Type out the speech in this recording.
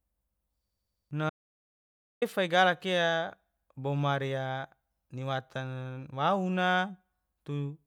nasefai galakiya bomari ni watan wauna tu